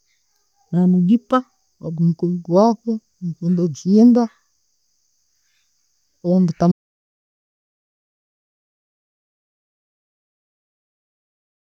na'magipa ogwo mukuubi gwako, ntemu ekihimba, orundi mbitekamu